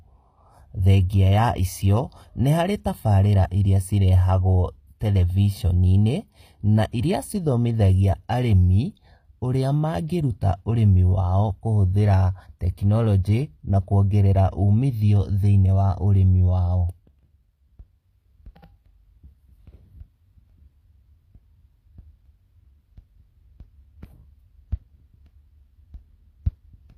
thengia ya icio nĩ harĩ, tabarĩra iria cirehagwo terebiceni-inĩ iria cithomithagia arĩmi ũrĩa mangĩruta ũrĩmi wao kũhũthĩra tekinoronjĩ na kwongerera umithio thĩinĩ wa ũrĩmi wao.